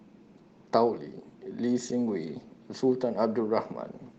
Tao Li Lee Seng Wee and Sultan Abdul Rahman